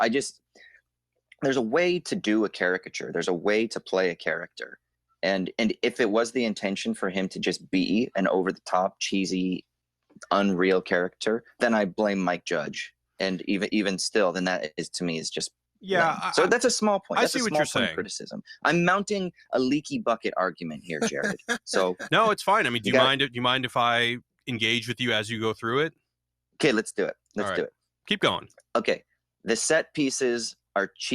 I just there's a way to do a caricature. There's a way to play a character and and if it was the intention for him to just be an over the top cheesy unreal character then i blame mike judge and even even still then that is to me is just yeah I, so that's a small point I see a small what you're saying criticism i'm mounting a leaky bucket argument here jared so no it's fine i mean do you, you gotta, mind do you mind if i engage with you as you go through it okay let's do it let's right. do it keep going okay the set pieces are cheap